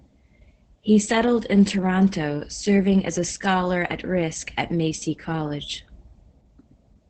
He settled in Toronto, serving as a Scholar at Risk at Massey College.